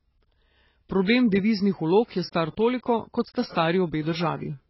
Problem deviznih vlog je star toliko, kot sta stari obe državi.